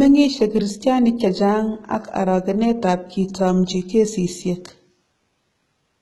mengisie kristianik chechang ak aragenet ab kitamchi kesisiek